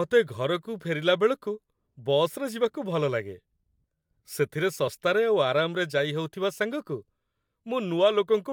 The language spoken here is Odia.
ମତେ ଘରକୁ ଫେରିଲାବେଳକୁ ବସ୍‌ରେ ଯିବାକୁ ଭଲଲାଗେ । ସେଥିରେ ଶସ୍ତାରେ ଆଉ ଆରାମରେ ଯାଇହଉଥିବା ସାଙ୍ଗକୁ ମୁଁ ନୂଆ ଲୋକଙ୍କୁ